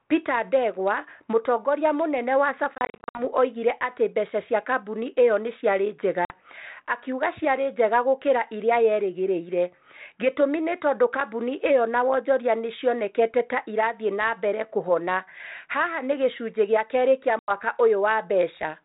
Peter Ndegwa, mũtongoria mũnene wa Safaricom oigire atĩ mbeca cia kambuni ĩyo nĩ ciarĩ njega. Akiuga ciarĩ njega gũkĩra ũrĩa yerĩgĩrĩire. Gĩtũmi nĩ tondũ kambuni ĩyo na wonjoria nĩ cionekete ta irathiĩ na mbere kũhona. Haha nĩ gĩcunjĩ gĩa kerĩ kĩa mwaka ũyũ wa mbeca.